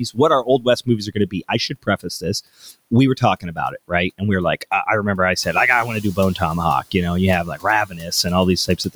what our Old West movies are going to be. I should preface this. We were talking about it, right? And we were like, I, I remember I said, like, I want to do Bone Tomahawk, you know, you have like Ravenous and all these types of